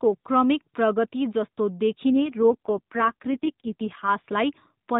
क्रमिक प्रगति जस्तो देखिने रोगको प्राकृतिक इतिहासलाई